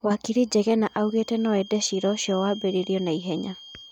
Wakiri Njegena augete nũ ende cira ũcio wambĩrĩrio naihenya